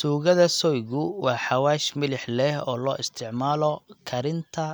Suugada soygu waa xawaash milix leh oo loo isticmaalo karinta